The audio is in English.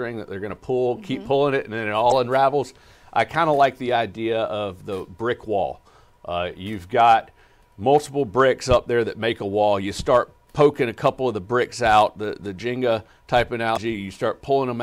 that they're going to pull, mm -hmm. keep mm-hmm. pulling it, and then it all unravels. I kind of like the idea of the brick wall. Uh, you've got multiple bricks up there that make a wall. You start poking a couple of the bricks out, the, the Jenga type analogy, you start pulling them